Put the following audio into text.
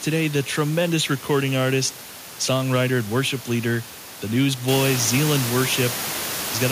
today, the tremendous recording artist, songwriter, and worship leader, the Newsboy, Zealand Worship. He's got